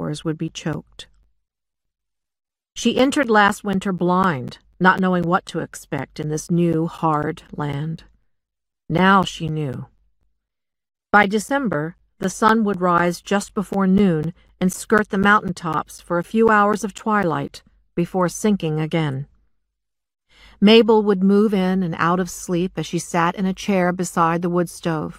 would be choked. She entered last winter blind, not knowing what to expect in this new, hard land. Now she knew. By December, the sun would rise just before noon and skirt the mountain tops for a few hours of twilight before sinking again. Mabel would move in and out of sleep as she sat in a chair beside the wood stove.